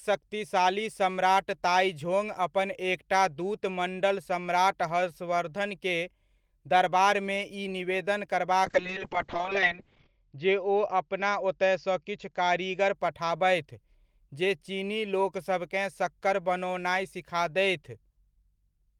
शक्तिशाली सम्राट ताइझोंग अपन एकटा दूतमंडल सम्राट हर्षवर्धन के दरबारमे ई निवेदन करबाक लेल पठओलनि जे ओ अपना ओतयसँ किछु कारीगर पठाबथि जे चीनी लोकसभकेँ शक्कर बनओनाय सिखा देथि।